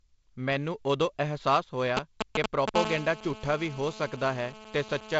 ਮੈਨੂੰ ਓਦੋਂ ਅਹਿਸਾਸ ਹੋਇਆ ਕਿ ਪ੍ਰਾਪੇਗੈਂਡਾ ਝੂਠਾ ਵੀ ਹੋ ਸਕਦਾ ਹੈ, ਤੇ ਸੱਚਾ